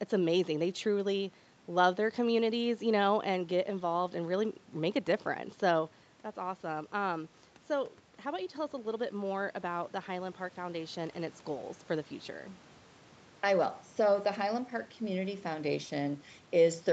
it's amazing. They truly love their communities, you know, and get involved and really make a difference. So that's awesome. Um, so, how about you tell us a little bit more about the Highland Park Foundation and its goals for the future? I will. So, the Highland Park Community Foundation is